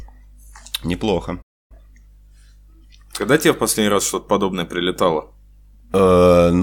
Неплохо. Когда тебе в последний раз что-то подобное прилетало? Э,